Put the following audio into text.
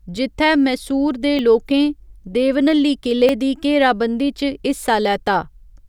जित्थै मैसूर दे लोकें देवनहल्ली किले दी घेराबंदी च हिस्सा लैता।